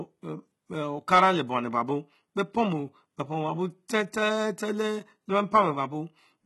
okara le buan ebabo beh Pom ebabo tsetse tse le benpam ebabo